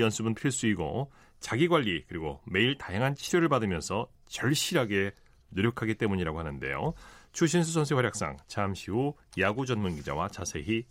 연습은 필수이고 자기관리 그리고 매일 다양한 치료를 받으면서 절실하게 노력하기 때문이라고 하는데요. 추신수 선수의 활약상 잠시 후 야구 전문 기자와 자세히